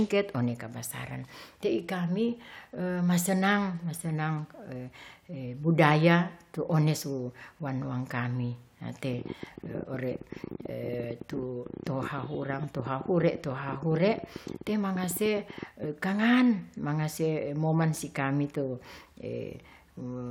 maengket, one kabasaran te ikami masenang masenang budaya tu onesu wanuangkami te ore tu tohahorang tuhahure, tuhahure' te mangase kangan mangase momen sikami tu